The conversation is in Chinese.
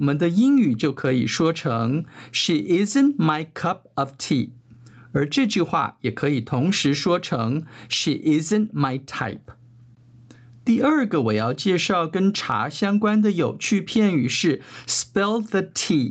我们的英语就可以说成。She isn't my cup of tea。而这句话也可以同时说成 She isn't my type。第二个我要介绍跟茶相关的有趣片语是 Spell the tea。